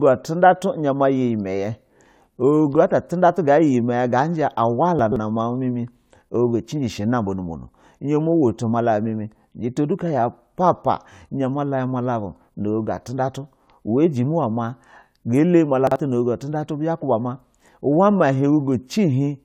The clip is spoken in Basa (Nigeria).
atundatu uzha maya iyɛ mayɛ agogo ata a tundatu ga yɛyɛ mayɛ ga jin a wala na muw mɛmɛ ogogo cinjishɛ unaba nu umono, jita du ka ya papa ɛzha ma laya ma labu na ogogo atunda tu uwa jimi wana galayi malabu ata ogogo tunda tunu